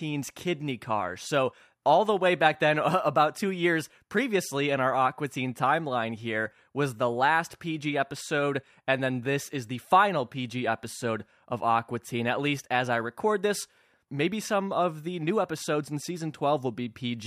kidney car so all the way back then about two years previously in our aqua teen timeline here was the last pg episode and then this is the final pg episode of aqua teen at least as i record this maybe some of the new episodes in season 12 will be pg